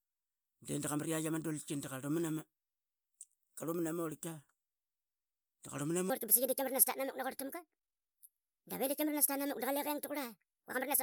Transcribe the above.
Edaqua mriyaitk ama dulqa dqarlu mnamurl qia dqarlu mnam orlki. Ba sai ee de avait aratnamuk naquar tamnga de kale qeng turla qua qamranasnas